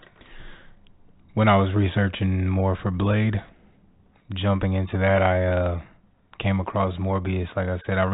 When I was researching more for Blade, jumping into that, I uh, came across Morbius. Like I said, I